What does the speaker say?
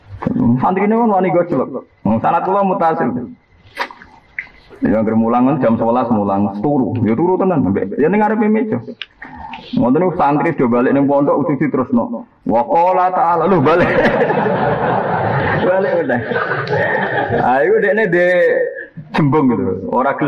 Santri ini kan wani gocelok. Sanat kula mutasil. Ya ngger mulang jam 11 mulang turu. Ya turu tenan mbek. Ya ning arepe meja. Ngoten niku santri do balik ning pondok utuh diterusno. Wa qala ta'ala lu balik. balik udah. Ayo dekne de jembung gitu. Ora gelas